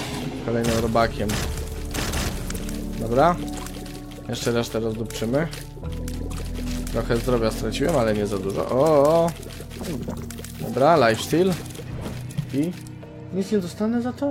Kolejnym robakiem. Dobra. Jeszcze resztę rozdupczymy. Trochę zdrowia straciłem, ale nie za dużo. O, o. Dobra, lifestyle. I... Nic nie dostanę za to?